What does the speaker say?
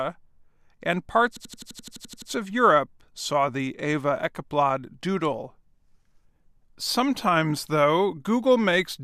and parts of Europe saw the Eva Ekeblad doodle. Sometimes, though, Google makes